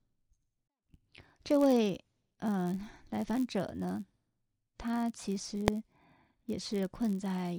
这位嗯来访者呢？她其实也是困在